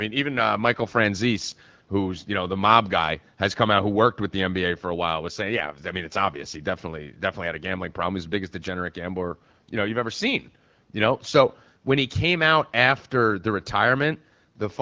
mean, even uh, Michael Franzese, who's you know the mob guy, has come out who worked with the NBA for a while, was saying, yeah, I mean, it's obvious he definitely, definitely had a gambling problem. He's the biggest degenerate gambler you know you've ever seen. You know, so when he came out after the retirement, the